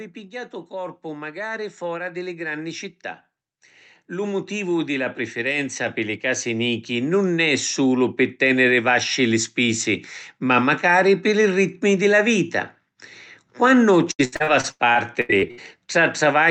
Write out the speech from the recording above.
pigghiatu corpu macari fora di li granni città. Lu mutivu di la prifirenza pi li casi nichi nun è sulu pi teniri vasci li spisi, ma macari pi li rittimi di la vita. Quannu ci s’avi a spartiri tra trravagghiu